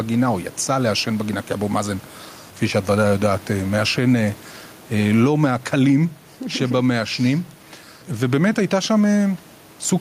בגינה, או יצא לעשן בגינה, כי אבו מאזן, כפי שאת ודאי יודעת, אה, מעשן לא מהקלים שבמעשנים. ובאמת הייתה שם סוג